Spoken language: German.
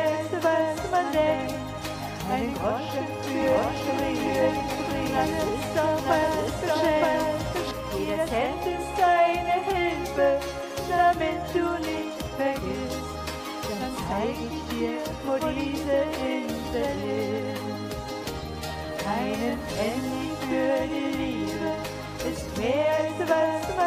als was man denkt. Ein Groschen für den Frieden, das ist doch was Geschenk. Jedes Hemd ist deine Hilfe, damit du nicht vergisst. Dann zeig ich dir, wo diese Insel ist. Einen Handy für die Liebe ist mehr als was